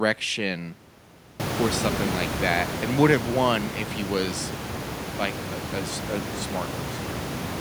direction or something like that, and would have won if he was like a, a, a smart person.